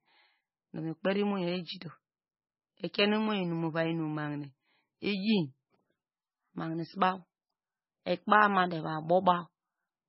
do me kperi imoyor ejito, ekie nu imoyor inum mu ovai inum mahine, eyl mahine so baw, ekoba ma mu eva bobaw